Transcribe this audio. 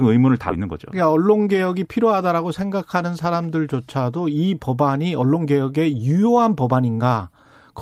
의문 의문을 다 있는 거죠. 그러니까 언론 개혁이 필요하다라고 생각하는 사람들조차도 이 법안이 언론 개혁에 유효한 법안인가?